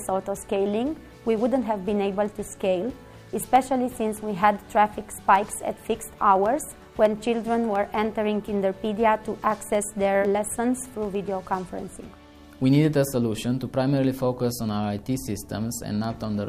autoscaling, we wouldn't have been able to scale, especially since we had traffic spikes at fixed hours when children were entering Kinderpedia to access their lessons through video conferencing. We needed a solution to primarily focus on our IT systems and not on the